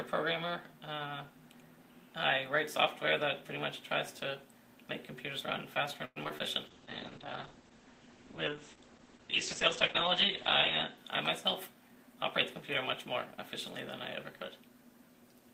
programmer I write software that pretty much tries to make computers run faster and more efficient. And uh, with Easterseals technology, I, uh, I myself operate the computer much more efficiently than I ever could.